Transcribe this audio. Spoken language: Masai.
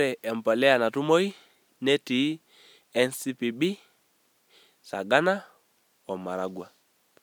empolea natumoi netii NCPB Sagana o Maragua.